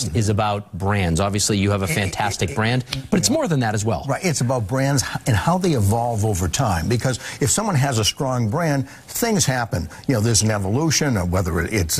mm -hmm. is about brands. Obviously, you have a fantastic it, it, it, brand, but it's more than that as well. Right. It's about brands and how they evolve over time. Because if someone has a strong brand, things happen. You know, there's an evolution of whether it's